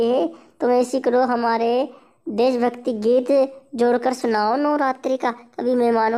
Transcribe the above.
हैं तुम्हें सीख लो हमारे देशभक्ति गीत जोड़कर सुनाओ नवरात्रि का तभी मैं मानूंगा